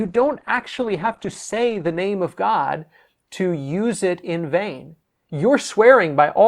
don't actually have to say the name of God to use it in vain. You're swearing by all